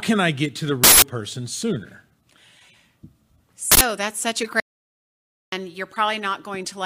can I get to the real person sooner? So that's such a great and you're probably not going to